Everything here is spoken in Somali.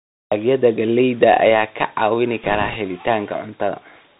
Dalagyada galleyda ayaa kaa caawin kara helitaanka cuntada.